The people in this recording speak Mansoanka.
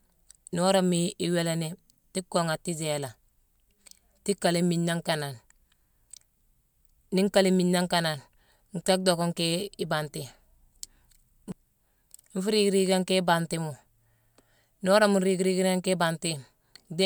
nii worama iiwéélé ni, tii konghé a tiiséla. Tii kali mmiigne nangh kanane. Nii nkali mmiigne nangh kanane, nkaa dhocka nkéé ibanti. Nfuu riig-riigé nkéé ibantimo; nii worama nrii-riigani nkéé ibanti yune, dhééye